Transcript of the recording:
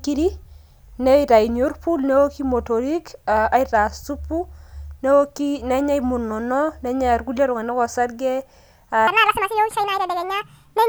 inkiri, neitayuni orpul ,neoki motorik a aitaa supu, neoki ,nenyae munono, nenyae irkulie tunganak osarge aa naa lasima si nai peoki shai tedekenya ,nenyai